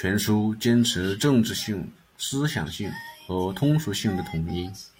全书坚持政治性、思想性和通俗性的统一